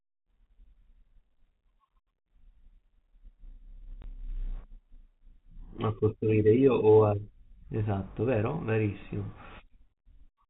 a costruire io o a... Esatto, vero? Verissimo.